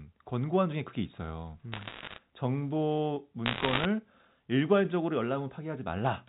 권고안 중에 그게 있어요. 음. 정보 문건을 일괄적으로 연락문 파괴하지 말라.